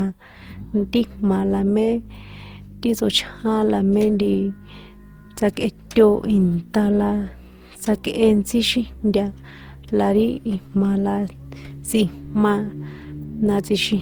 ti jma̱ la mé ti tsochján la mé nti tsjakꞌeto ìnṭa̱ la tsjakꞌe ntsí xíjna, la ri ijma̱ la tsꞌijma la tsjixijña,